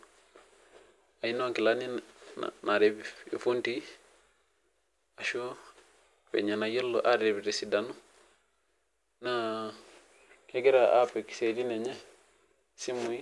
aina oo nkilani narip irfundii ashu, venye nayiolo atirip te sidano naa kegira apik isiatin enye simui,